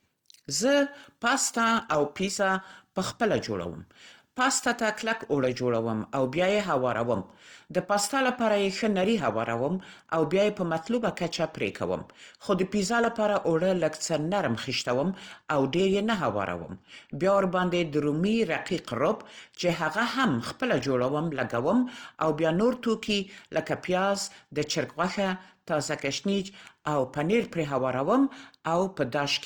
زه پاستا او پیزا په خپله جوړوم. پاستا ته کلک اوړه جوړوم او بیایې هواروم. د پاستا لپاره یې ښه نري هواروم او بیا یې په مطلوبه کچه پرې کوم. خو د پیزا لپاره اوړه لږ څه نرم خیشتوم او ډېر یې نه هواروم. بیا ورباندې د رومي رقیق رُب، چې هغه هم خپله جوړوم، لګوم او بیا نور توکي، لکه پیاز، د چرګ غوښه، تازه ګشنیج او پنیر پرې هواروم او په داش